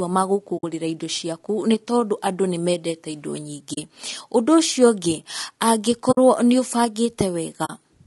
ma gũkũgũrĩra indo ciaku nĩ tondũ andũ nĩ mendete indo nyingĩ. Ũndũ ũcio ũngĩ angĩkorwo nĩ ũbangĩte wega